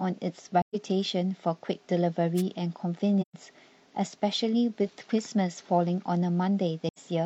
on its reputation for quick delivery and convenience especially with Christmas falling on a Monday this year